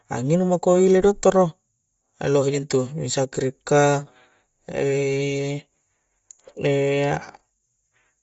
anginung mako ile dottoro lohe ji intu mixagrip ka